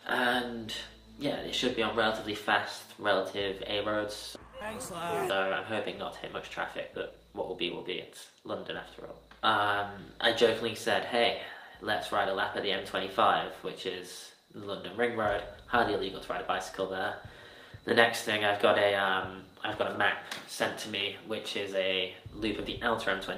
And yeah, it should be on relatively fast, relative A roads. going slow. So I'm hoping not to hit much traffic, but what will be will be. It's London after all. Um, I jokingly said, hey, let's ride a lap at the M25, which is the London Ring Road. Hardly illegal to ride a bicycle there. The next thing I've got a um, I've got a map sent to me, which is a loop of the outer